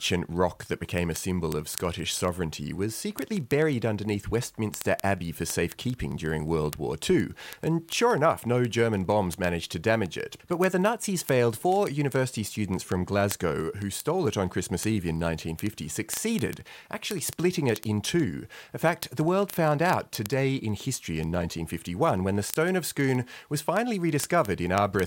ancient rock that became a symbol of Scottish sovereignty, was secretly buried underneath Westminster Abbey for safekeeping during World War II, and sure enough, no German bombs managed to damage it. But where the Nazis failed, four university students from Glasgow, who stole it on Christmas Eve in 1950, succeeded, actually splitting it in two. In fact, the world found out today in history in 1951 when the stone of Scone was finally rediscovered in Arbroath